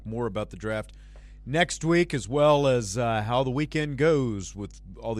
more about the draft next week as well as uh, how the weekend goes with all